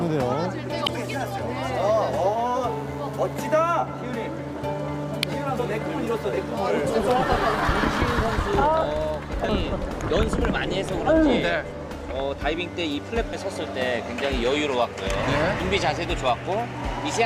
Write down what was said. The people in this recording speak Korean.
있는데요. 어, 어, 멋지다 희윤이. 희윤아 너내 꿈을 잃었어 내 꿈을. 문신 선수 어, 굉 아, 네. 연습을 많이 해서 그런지. 네. 어, 다이빙 때 이 플랫폼에 섰을 때 굉장히 여유로웠고요. 준비 자세도 좋았고 미세한